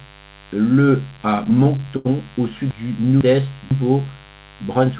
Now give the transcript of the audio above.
le à Moncton, au Sud-Est du Nouveau-Brunswick.